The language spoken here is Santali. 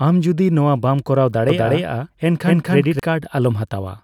ᱟᱢ ᱡᱩᱫᱤ ᱱᱚᱣᱟ ᱵᱟᱢ ᱠᱚᱨᱟᱣ ᱫᱟᱲᱮᱭᱟᱜᱼᱟ, ᱮᱱᱠᱷᱟᱱ ᱠᱨᱮᱰᱤᱴ ᱠᱟᱨᱰ ᱟᱞᱚᱢ ᱦᱟᱛᱟᱣᱟ᱾